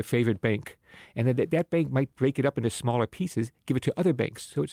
favorite bank, and then that, that bank might break it up into smaller pieces, give it to other banks. So, it's,